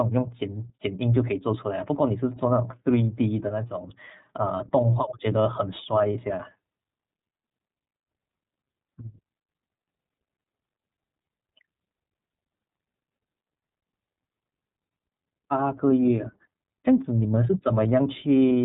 种用剪剪映就可以做出来啊。不过你是做那种 3D 的那种呃动画，我觉得很帅一些。八个月啊，这样子你们是怎么样去？